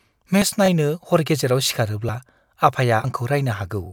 Match नायनो हर गेजेराव सिखारोब्ला, आफाया आंखौ रायनो हागौ।